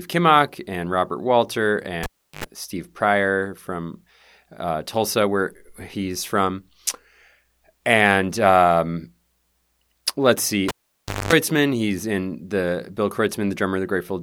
Kimock and Robert Walter and Steve Pryor from uh, Tulsa, where he's from. And um, let's see, Kreutzmann. He's in the Bill Kreutzmann, the drummer of the Grateful